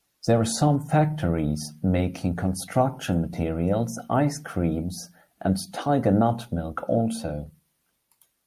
There are some factories making construction materials, ice creams and tiger nut milk, also.